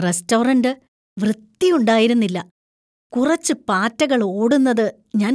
restaurant വൃത്തിയുണ്ടായിരുന്നില്ല, കുറച്ച് പാറ്റകൾ ഓടുന്നത് ഞാൻ